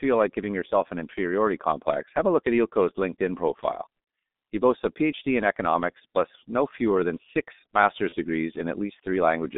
feel like giving yourself an inferiority complex, have a look at Eelco's LinkedIn profile. He boasts a PhD in economics, plus no fewer than six master's degrees in at least three languages.